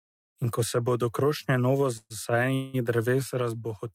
In ko se bodo krošnje novo zasajenih dreves razbohotile?